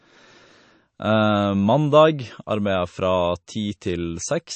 Mandag arbeida jeg fra ti til seks.